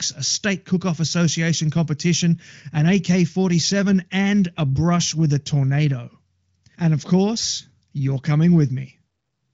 a state cook-off association competition, an AK-47, and a brush with a tornado. And of course, you're coming with me.